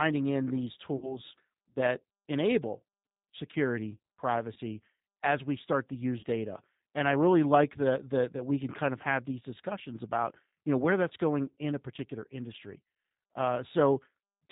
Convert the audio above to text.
in these tools that enable security, privacy as we start to use data. And I really like the, the that we can kind of have these discussions about you know where that's going in a particular industry. Uh, so